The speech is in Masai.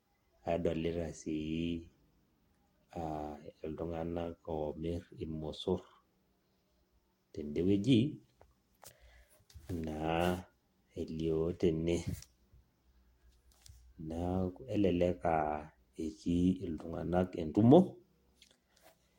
nadolita si ltunganak omir irmosor tenewueji elio tene, kelelek etii ltunganak entumo